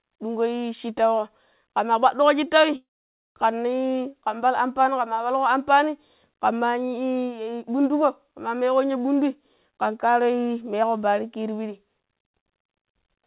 dunkgo ii schittu kho khama kpaddu kho schittawii, khan ii, kham pbal ampani, khama pbaal kho ampani, khamma ii ya bundu kho, khama mee khom yaa bundu khan karo ii mee kho bariki tii pbii dii.